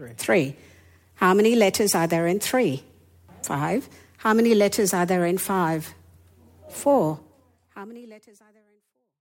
Three. Three. How many letters are there in three? Five. How many letters are there in five? Four. How many letters are there in four?